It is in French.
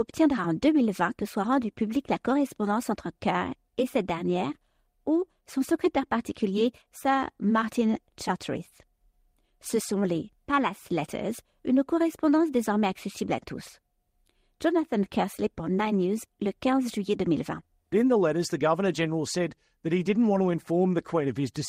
obtiendra en 2020 que soit rendue publique la correspondance entre Kerr et cette dernière ou son secrétaire particulier Sir Martin Charteris. Ce sont les Palace Letters, une correspondance désormais accessible à tous. Jonathan Kerr slipped on Nine News le 15 juillet 2020. In the letters, the Governor General said that he didn't want to inform the Queen of his